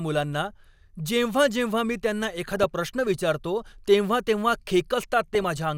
मुलांना? जेव्हा जेव्हा मी त्यांना एखादा प्रश्न विचारतो, तेव्हा तेव्हा खेकसतात ते माझ्या